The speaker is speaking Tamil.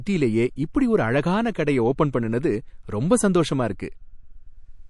சிட்டிலயே இப்படி ஒரு அழகான கடைய ஓபன் பண்ணுனது ரொம்ப சந்தோஷமா இருக்கு.